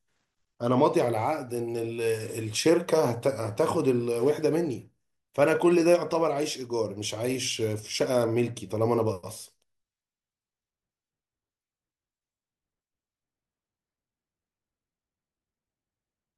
انا ماضي على عقد ان ال- الشركة هت- هتاخد الوحدة مني فانا كل ده يعتبر عايش ايجار مش عايش في شقة ملكي طالما انا بقسط